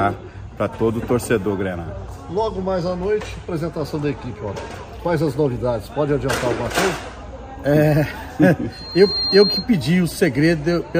para todo o torcedor grenal. Logo mais à noite, apresentação da equipe. Ó. Quais as novidades? Pode adiantar alguma coisa? É, eu, eu que pedi o segredo, eu, pelo